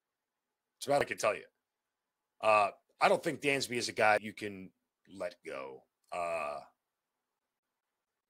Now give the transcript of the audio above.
It's about I can tell you. Uh, I don't think Dansby is a guy you can let go. Uh,